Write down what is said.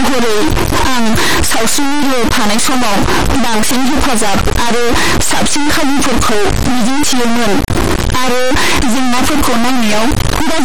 महरै, आं सावस्रि मिरुआव थानाय समाव बांसिन हेफाजाब आरो साबसिन खाबुफोरखौ मिजिंथियोमोन, आरो जेंनाफोरखौ नायनायाव गाज्रि